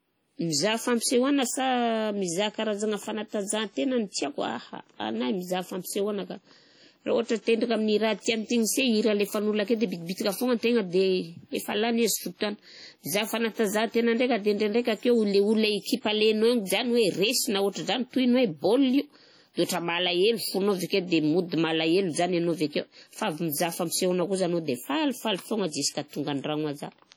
Mizaha fampisehoana sa mizaha karazagna fanatanjahantena no tiako? Aha! anahy mizaha fampisehoana ka, raha ôhatra te ho tonga amin'ny raha tian'ny tegna se i raha alefan'ol ake de bitibitika foana an-tegna de efa lany ezy fotôgna. Mizaha fanatanzahantegna ndraika de ndraikandraika akeo le olona ekipa alainao aminjany hoe resy na ôtrizany tohin'ol hoe bôl io, de ohatran malahelo fonao avikeo de mody malahelo zany anao avekeo fa avy mizaha fampisehoana kosa anao de falifaly fôna ziska tonga an-dragno ah zah.